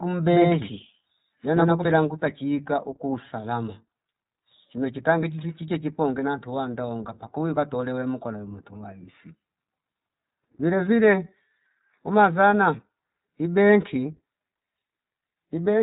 kumbenki yana kupela nguta chika uku salama chino chitange chichu chiche chipongena tuwa ndonga pakuyu katolowe mukole mutulahisi vile vile umazana ibenki, ibenki